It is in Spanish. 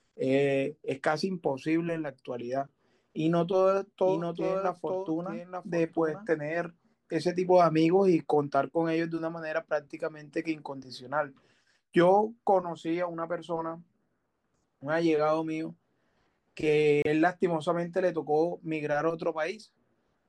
eh, es casi imposible en la actualidad. Y no todos, todos tienen la fortuna de pues tener ese tipo de amigos y contar con ellos de una manera prácticamente que incondicional. Yo conocí a una persona un allegado mío, que él lastimosamente le tocó migrar a otro país.